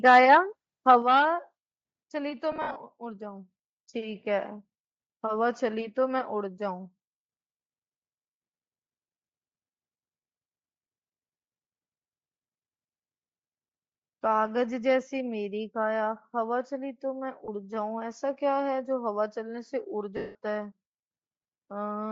काया हवा चली तो मैं उ- उड़ जाऊं ठीक है हवा चली तो मैं उड़ जाऊं कागज जैसी मेरी काया हवा चली तो मैं उड़ जाऊं ऐसा क्या है जो हवा चलने से उड़ जाता है अः